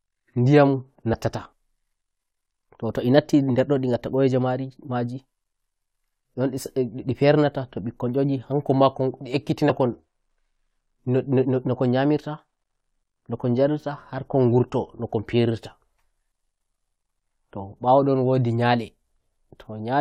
todi nassindeddon di ngatta koyije maji ndon di pernata to bikkon o'yi hankonma ndi ekkitino kin non kon jarirtaharkon gurto no kon perirtatoh bawo don wodi nyandeto